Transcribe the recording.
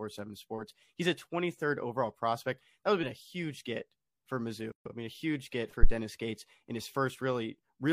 247 Sports. He's a 23rd overall prospect. That would have been a huge get for Mizzou. I mean, a huge get for Dennis Gates in his first really real